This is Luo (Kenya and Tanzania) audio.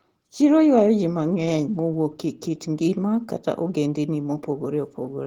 Chiro ywayoji mang'eny mawuok e kit ngima koda ogendini mopogore opogore.